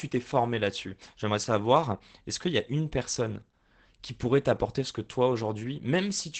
Tu t'es formé là-dessus. J'aimerais savoir, est-ce qu'il y a une personne qui pourrait t'apporter ce que toi aujourd'hui, même si tu